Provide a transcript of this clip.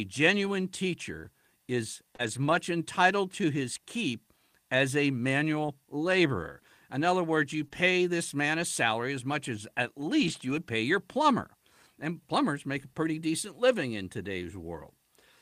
genuine teacher is as much entitled to his keep as a manual laborer. In other words, you pay this man a salary as much as at least you would pay your plumber. And plumbers make a pretty decent living in today's world.